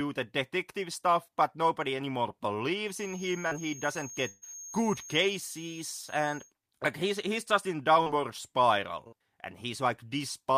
do the detective stuff, but nobody anymore believes in him and he doesn't get good cases and like he's he's just in downward spiral and he's like despised